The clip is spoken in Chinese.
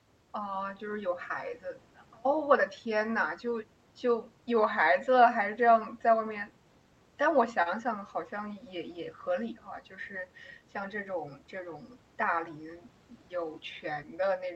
哦，就是有孩子。哦，我的天呐，就就有孩子了，还这样在外面。但我想想，好像也也合理哈、就是像这种这种大龄有权的那